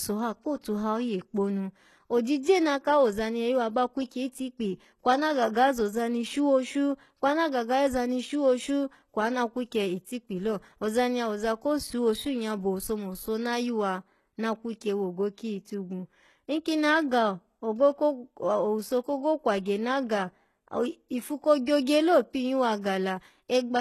owuso ha kpotu oye kponu. Ojije naka woza ni ya yuwa ba kwukye itikpi kwana gaga zoza ni shuwoshi kwana ga yozani ni shuwoshu, kwana ga yozani ni shuwoshu, kwana kwukye itikpi lo oani ya woza ko shuwoshu nyya bo owuso mo owuso na yuwa na kwukye wogo kiyitigwu inkini aga-ogoko-owuso kogo kwagye na ga ifu ko gyogye lo pin yudsa ga la, egba